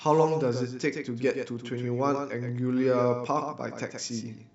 how long does it take to get to TwentyOne Angullia Park by taxi